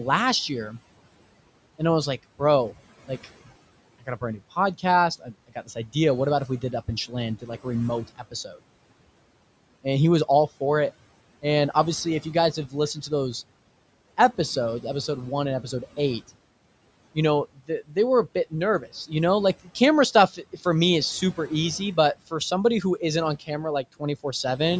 last year. And I was like, bro, like I got a brand new podcast. I, I got this idea. What about if we did up in Chelan, did like a remote episode? And he was all for it. And obviously, if you guys have listened to those episodes, episode one and episode eight, you know, th- they were a bit nervous. You know, like the camera stuff for me is super easy, but for somebody who isn't on camera like 24 7